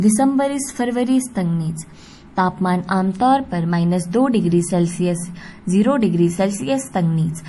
दिसंबर स फरवरी तंग निच, तापमान आमतौर पर माइनस दो degree Celsius zero degree Celsius तंग निच।